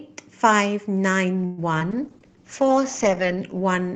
five nine one four seven one